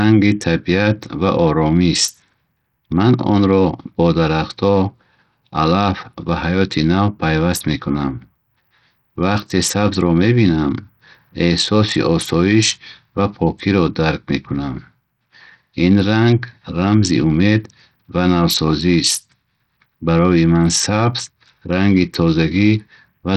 ранги табиат ва оромист. Ман онро бо дарахтҳо, алаф ва ҳаёти нав пайваст мекунам. Вақте сабзро мебинам, эҳсоси осоиш ва покиро дарк мекунам. Ин ранг рамзи умед ва навсозист. Барои ман сабз ранги тозагӣ ва